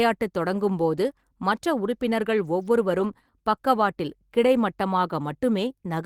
விளையாட்டு தொடங்கும் போது, மற்ற உறுப்பினர்கள் ஒவ்வொருவரும் பக்கவாட்டில் கிடைமட்டமாக மட்டுமே நகர